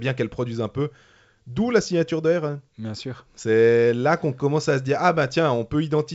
bien qu'elles produisent un peu. D'où la signature d'air. Hein. Bien sûr. C'est là qu'on commence à se dire ah bah tiens, on peut